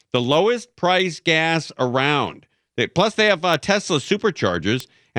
The lowest price gas around. Plus, they have uh, Tesla superchargers